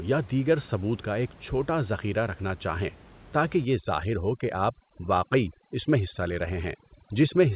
یا دیگر ثبوت کا ایک چھوٹا ذخیرہ رکھنا چاہیں تاکہ یہ ظاہر ہو کہ آپ واقعی اس میں حصہ لے رہے ہیں جس میں حصہ